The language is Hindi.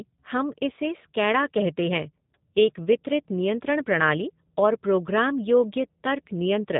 हम इसे स्कैड़ा कहते हैं, एक वितरित नियंत्रण प्रणाली और प्रोग्राम योग्य तर्क नियंत्रक।